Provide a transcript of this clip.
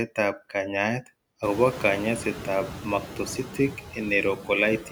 siretab kanyaayet agobo kanyaasyetab mactocytic enerocolitis.